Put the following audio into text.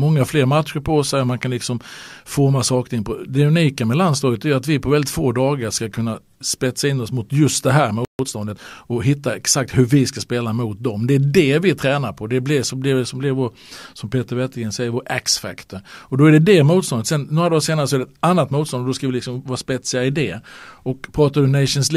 många fler matcher på sig och man kan liksom forma saker in på. Det unika med landslaget är att vi på väldigt få dagar ska kunna spetsa in oss mot just det här motståndet och hitta exakt hur vi ska spela mot dem. Det är det vi tränar på. Det blir som, blir, som, blir vår, som Peter Wettergren säger, vår X-factor. Och då är det det motståndet. Sen, några dagar senare så är det ett annat motstånd och då ska vi liksom vara spetsiga i det. Och pratar du Nations